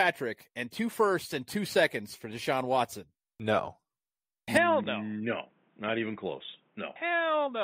Fitzpatrick and two firsts and two seconds for Deshaun Watson? No. Hell no. No. Not even close. No. Hell